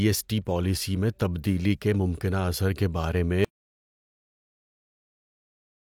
S T policy میں تبدیلی کے ممکنہ اثر کے بارے میں ہے۔